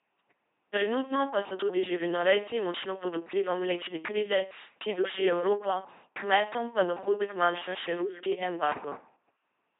Trenutno pa so tudi živinorejci močno pod vplivom mlečne krize, ki duši Evropo, kmetom pa dohodek manjša še ruski embargo.